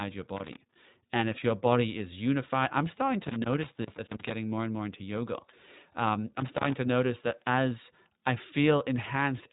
your body. And if your body is unified, I'm starting to notice this as I'm getting more and more into yoga. Um, I'm starting to notice that as I feel enhanced